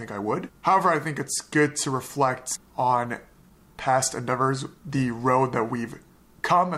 think I would. However, I think it's good to reflect on past endeavors, the road that we've come,